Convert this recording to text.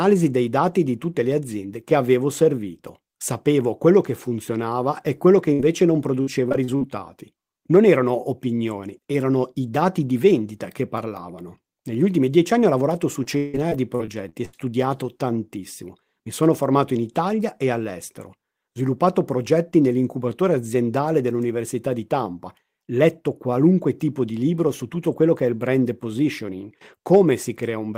dei dati di tutte le aziende che avevo servito. Sapevo quello che funzionava e quello che invece non produceva risultati. Non erano opinioni, erano i dati di vendita che parlavano. Negli ultimi dieci anni ho lavorato su centinaia di progetti e studiato tantissimo mi sono formato in Italia e all'estero, sviluppato progetti nell'incubatore aziendale dell'Università di Tampa, letto qualunque tipo di libro su tutto quello che è il brand positioning, come si crea un